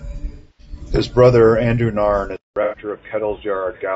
His brother, Andrew Nairne, is Director of Kettle's Yard